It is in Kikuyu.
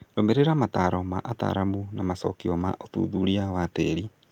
Rũmĩrĩra mataaro ma ataaramu na macokio ma ũthuthuria wa tĩĩri.